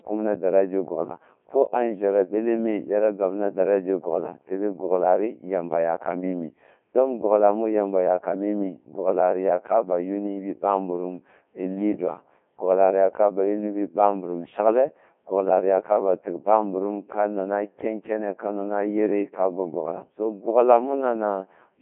kumna daraje gogka ko a nʒhere bele me yera gabara daraje gogla tebe goglare yamba yaka mimi, dom gogla mu yamba yaka mimi goga ri yaka ba yuni bi bamburum ye lidin gogla ri ya ka yuri bi bumburum shagle goglari yake ba tig bmburum ka nana ken kene ka na na yere ka gogla gogla so gogla mu na na